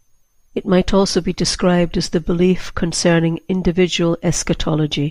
It might also be described as the belief concerning individual eschatology.